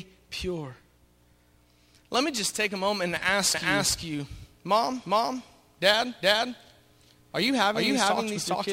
pure. Let me just take a moment and ask you, mom, dad, are you having these talks with your